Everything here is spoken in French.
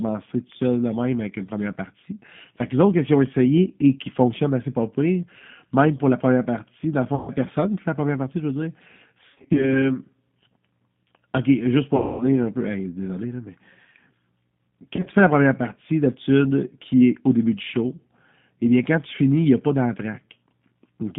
commencer tout seul de même avec une première partie. Fait qu'ils ont qu'ils ont essayé et qui fonctionnent assez pas pire, même pour la première partie, dans le fond, personne qui fait la première partie, je veux dire, c'est que. Ok, juste pour revenir un peu. désolé, là, mais. Quand tu fais la première partie, d'habitude, qui est au début du show, eh bien, quand tu finis, il n'y a pas d'entraque. OK?